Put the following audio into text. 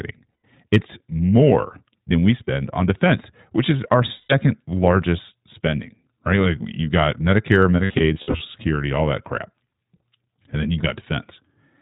It's more than we spend on defense, which is our second largest spending, right? Like you've got Medicare, Medicaid, Social Security, all that crap. And then you've got defense.